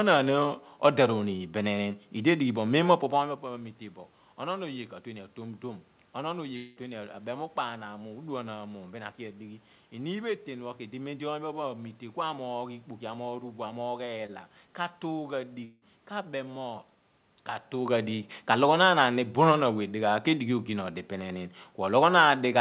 odeh ro niin biniiniin idiedighibo memoopo pho ony pho opo pho a metebo onon oye katueni a tom dom onoon oye katue ni abeni mo u maanan, uduah naan muum biin aki aḏiighi eniin pho eteen pho kuedi manlo ony pho a meete kua moogh ikpoki, amoogh eelah katuugh adighi ka bem moo katuugh adihi ka bom mow katuugh adighi ka loghonaan ani ni bunoon awe dighaagh kedighi oginee eli biiniiniin. kuo ologho naan